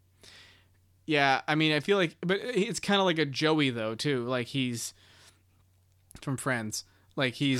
Yeah, I mean, I feel like, but it's kind of like a Joey though too. Like he's from Friends like he's